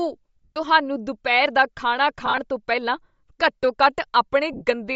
ਤੁਹਾਨੂੰ ਦੁਪਹਿਰ ਦਾ ਖਾਣਾ ਖਾਣ ਤੋਂ ਪਹਿਲਾਂ ਘੱਟੋ ਘੱਟ ਆਪਣੇ ਗੰਦੇ